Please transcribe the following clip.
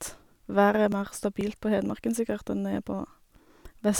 været er mer stabilt på Hedmarken, sikkert, enn det er på